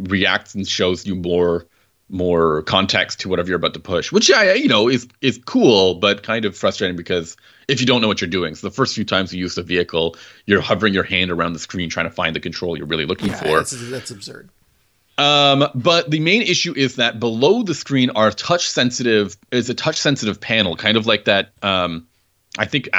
reacts and shows you more more context to whatever you're about to push, which I you know is is cool, but kind of frustrating because if you don't know what you're doing. So the first few times you use the vehicle, you're hovering your hand around the screen trying to find the control you're really looking yeah, for. That's, that's absurd. Um, but the main issue is that below the screen are touch sensitive is a touch sensitive panel, kind of like that. Um, I think